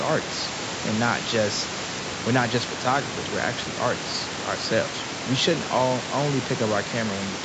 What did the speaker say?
artists and not just we're not just photographers, we're actually artists ourselves. We shouldn't all only pick up our camera when you